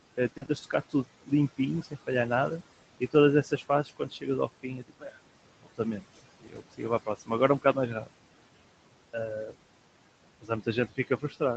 eh, tentas tocar tudo limpinho, sem falhar nada, e todas essas fases, quando chegas ao fim, é tipo, ah, altamente, siga, siga para a próxima, agora um bocado mais rápido. Ah, mas há muita gente que fica frustrada. Yeah.